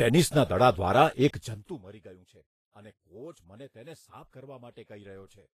ટેનિસના દડા દ્વારા એક જંતુ મરી ગયું છે, અને કોચ મને તેને સાફ કરવા માટે કહી રહ્યો છે.